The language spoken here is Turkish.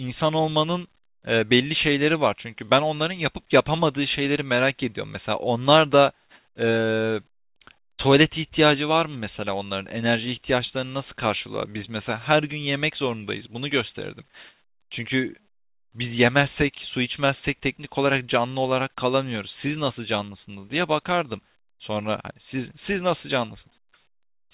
insan olmanın e, belli şeyleri var. Çünkü ben onların yapıp yapamadığı şeyleri merak ediyorum. Mesela onlar da e, Tuvalet ihtiyacı var mı mesela onların? Enerji ihtiyaçlarını nasıl karşılıyor? Biz mesela her gün yemek zorundayız. Bunu gösterirdim. Çünkü biz yemezsek, su içmezsek teknik olarak canlı olarak kalamıyoruz. Siz nasıl canlısınız diye bakardım. Sonra hani siz siz nasıl canlısınız?